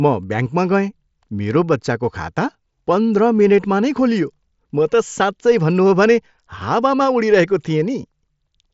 म ब्याङ्कमा गएँ, मेरो बच्चाको खाता पन्ध्र मिनेटमा नै खोलियो, म त साँच्चै भन्नु हो भने हावामा उडिरहेको थिएँ नि।